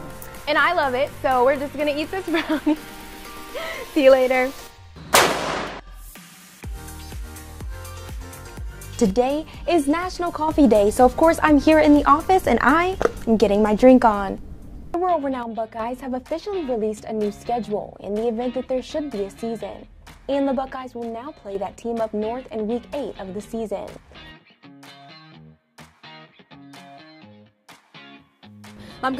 And I love it, so we're just gonna eat this brownie. See you later. Today is National Coffee Day, so of course I'm here in the office and I am getting my drink on. The world-renowned Buckeyes have officially released a new schedule in the event that there should be a season. And the Buckeyes will now play that team up north in week 8 of the season. I'm